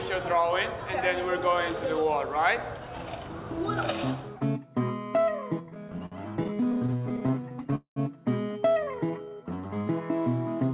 your drawings and then we're going to the wall, right?